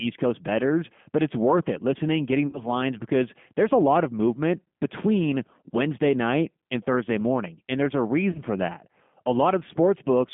East Coast bettors, but it's worth it listening, getting lines because there's a lot of movement between Wednesday night and Thursday morning. And there's a reason for that. A lot of sports books